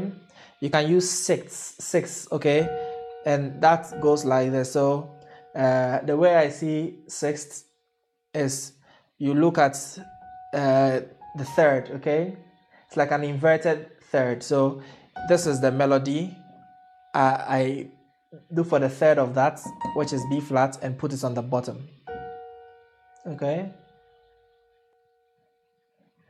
you can use six, six, okay? And that goes like this. So uh, the way I see sixth is you look at uh, the third, okay? It's like an inverted third. So this is the melody. Uh, I do for the third of that, which is B flat, and put it on the bottom. Okay?